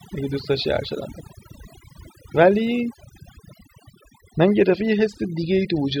اگه دوست داشتی ارشدم بخون ولی من یه دفعه یه حس دیگه ای تو وجودم